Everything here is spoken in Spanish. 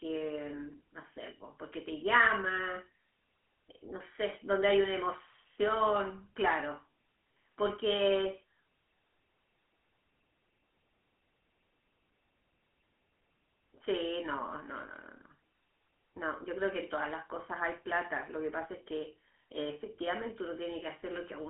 porque, no sé, po, porque te llama, eh, no sé, donde hay una emoción, claro, porque, sí, no, no, no, no. no. No, yo creo que en todas las cosas hay plata. Lo que pasa es que eh, efectivamente uno tiene que hacer lo que a